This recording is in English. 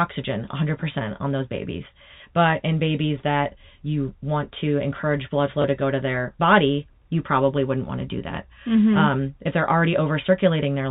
oxygen 100% on those babies but in babies that you want to encourage blood flow to go to their body you probably wouldn't want to do that. Mm-hmm. Um, if they're already over circulating their